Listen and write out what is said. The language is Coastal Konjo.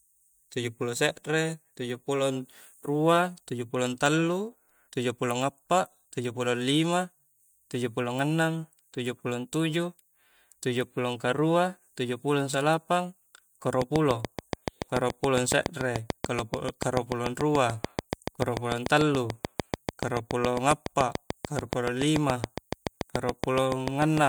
tuju pulo sekre, tuju pulo rua tuju pulo tallu, tuju pulo appa, tuju pulo lima, tuju pulo annang, tuju pulo tuju, tuju pulo karua, tuju pulo salapang, karua pulo, karua pulo sekre, karua pulo rua, karua pulo tallu, karua pulo appa, karua pulo lima, karua pulo